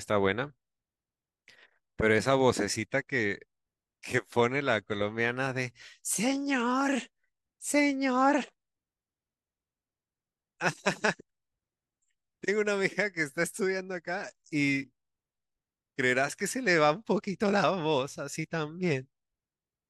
está buena, pero esa vocecita que que pone la colombiana de Señor, señor. Tengo una amiga que está estudiando acá y creerás que se le va un poquito la voz así también.